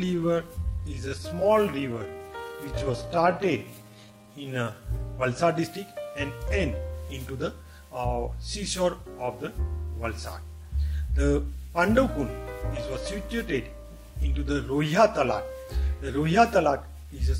River is a small river which was started in a Valsad district and end into the uh, seashore of the Valsad. The Pandav Kund is was situated into the Rohiyal Talat. The Rohiyal Talat is a